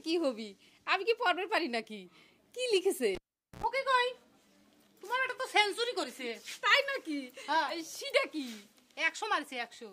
কি হবি আমি কি পড়বে পারি নাকি কি লিখেছে মুখে কই তোমার এটা তো সেঞ্চুরি করেছে তাই কি হ্যাঁ। সেটা কি একশো মারছে একশো